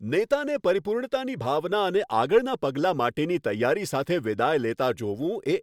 નેતાને પરિપૂર્ણતાની ભાવના અને આગળનાં પગલાં માટેની તૈયારી સાથે વિદાય લેતા જોવું, એ